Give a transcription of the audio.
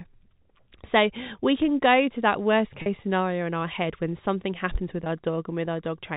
So we can go to that worst case scenario in our head when something happens with our dog and with our dog